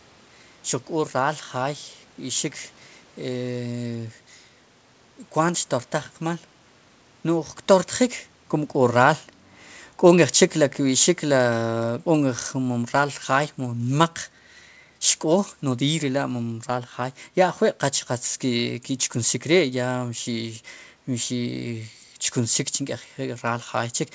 xuq k'o raal jaay kb'i'xik kwaat xttortaj qmal nu'j ktortjik kum k'o raal k'o nk'ej chik ri kb'i'xik la k'o nk'ej mon raal jaay mom nmaq xk'o nodiiy ri la' mon raal jaay ajwi' qal qatz ki' chkunsxik ri' ya mxi' mxi' chkunsxik nk'ej raal jaay chik